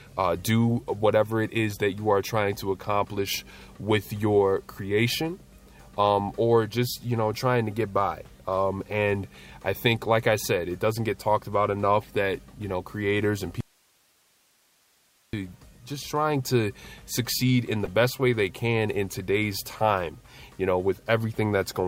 uh, do whatever it is that you are trying to accomplish with your creation. Um, or just you know trying to get by um, and i think like i said it doesn't get talked about enough that you know creators and to just trying to succeed in the best way they can in today's time, you know, with everything that's going